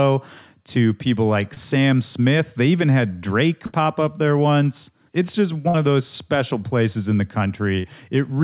to people like Sam Smith. They even had Drake pop up there once. It's just one of those special places in the country. It